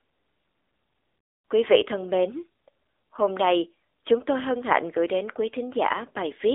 Quý vị thân mến, hôm nay chúng tôi hân hạnh gửi đến quý thính giả bài viết